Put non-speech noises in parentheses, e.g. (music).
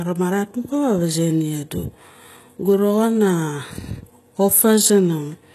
ramarat ko ka vazae nia adu gu roxin (hesitation) offer zunum